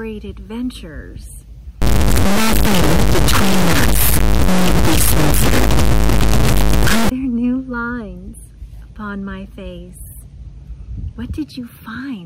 adventures Nothing between us need be censored. Are there new lines upon my face? What did you find